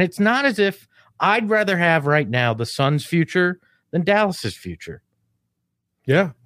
it's not as if I'd rather have right now the Suns' future than Dallas's future. Yeah,